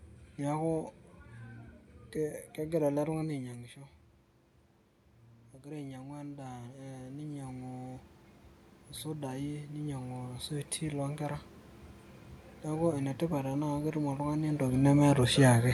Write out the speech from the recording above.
Neeku kegira ele tung'ani ainyang'isho. Egira ainyang'u endaa, eh ninyang'u sudai, ninyang'u suiti lonkera, neeku enetipat ena amu ketum oltung'ani entoki nemeeta oshiake.